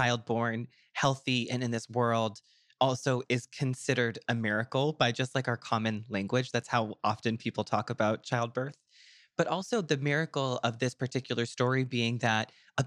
child born healthy and in this world also is considered a miracle by just like our common language. That's how often people talk about childbirth but also the miracle of this particular story being that a